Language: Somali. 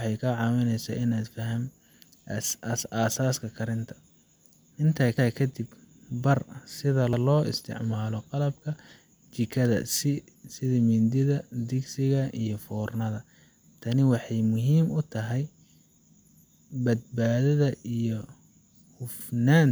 waxay ka caawinaysaa inay fahmaan aasaaska karinta. Intaa ka dib, bar sida loo isticmaalo qalabka jikada sida mindida, digsiga, iyo foornada. Tani waxay muhiim u tahay badbaadada iyo hufnaanta